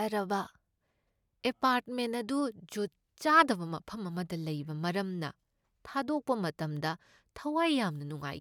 ꯐꯖꯔꯕ ꯑꯦꯄꯥꯔ꯭ꯠꯃꯦꯟ ꯑꯗꯨ ꯖꯨꯠ ꯆꯥꯗꯕ ꯃꯐꯝ ꯑꯃꯗ ꯂꯩꯕ ꯃꯔꯝꯅ ꯊꯥꯗꯣꯛꯄ ꯃꯇꯝꯗ ꯊꯋꯥꯏ ꯌꯥꯝꯅ ꯅꯨꯡꯉꯥꯏꯈꯤꯗꯦ